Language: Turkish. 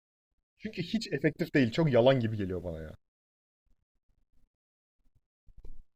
Çünkü hiç efektif değil. Çok yalan gibi geliyor bana ya.